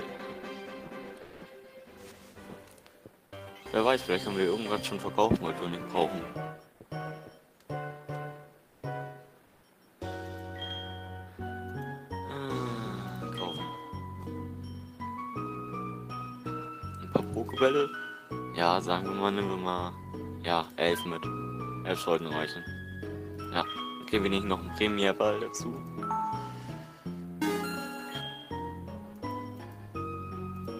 Wer weiß, vielleicht haben wir irgendwas schon verkauft, was wir nicht brauchen. Ah, kaufen. Ein paar Pokebälle? Ja, sagen wir mal, nehmen wir mal... Ja, elf mit. Elf sollten reichen. Ja, kriegen wir nicht noch einen Premierball dazu?